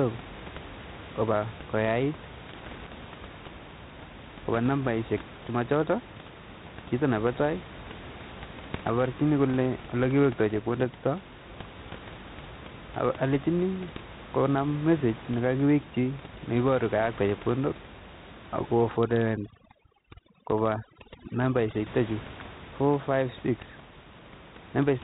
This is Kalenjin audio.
kopa koyait nambaishek che machoto kito ne pa tai aparchini kole kiwektoi chepkondok chuto alechini konam message ne kakiwekchi ne paru kaiyakte cepkondok ako forwaden kopa nambaishek chutachu 456,namba